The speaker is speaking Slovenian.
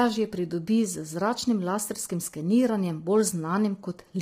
pridobi z zračnim laserskim skeniranjem, bolj znanim kot